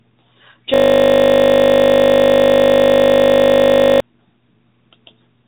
這